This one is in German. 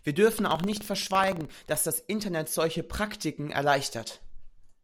Wir dürfen auch nicht verschweigen, dass das Internet solche "Praktiken" erleichtert.